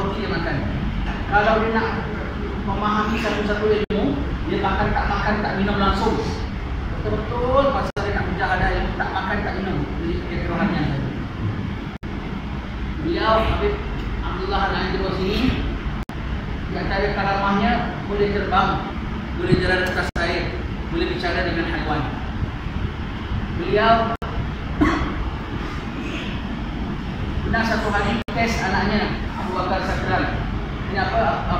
roti dia makan. Kalau dia nak memahami satu-satu ilmu, dia makan tak makan tak minum langsung. Betul-betul pasal dia nak ujah ada yang tak makan tak minum. Jadi dia kerohannya. Beliau Habib Abdullah Al-Ajib Rosi, di antara karamah boleh terbang, boleh jalan di atas air, boleh bicara dengan haiwan. Beliau pernah satu hari tes anaknya Abu Bakar Sakral. Ini apa?